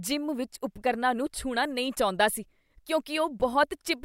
gym ਵਿੱਚ ਉਪਕਰਨ ਾਂ ਨੂੰ ਛੂਹਣਾ ਨਹੀਂ ਚਾਹੁੰਦਾ ਸੀ ਕਿਉਂਕਿ ਉਹ ਬਹੁਤ ਚਿਪ